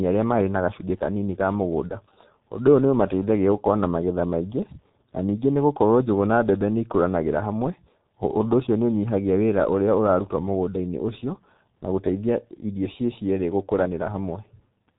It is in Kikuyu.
arĩa marĩ na gacunjĩ kanini ka mũgũnda, ũndũ ũyũ nĩ ũmateithagia gũkorwo na magetha maingĩ, na ningĩ nĩ gũkorwo njũgũ na mbembe nĩ ikũranagĩra hamwe, ũndũ ũcio nĩ ũnyihagia wĩra ũrĩa ũrarutwo mũgũnda-inĩ ũcio, na gũteithi irio ciĩ cierĩ gũkũranĩra hamwe.